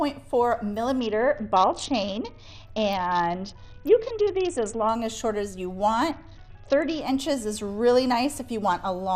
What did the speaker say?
2.4 millimeter ball chain and you can do these as long as short as you want. 30 inches is really nice if you want a